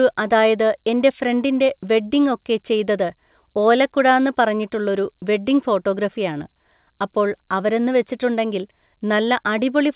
അതായത് എൻ്റെ ഫ്രണ്ടിൻ്റെ വെഡ്ഡിങ് ഒക്കെ ചെയ്തത് ഓലക്കുടാന്ന് പറഞ്ഞിട്ടുള്ളൊരു വെഡ്ഡിങ് ഫോട്ടോഗ്രഫിയാണ് അപ്പോൾ അവരെന്ന്‌ വെച്ചിട്ടുണ്ടെങ്കിൽ നല്ല അടിപൊളി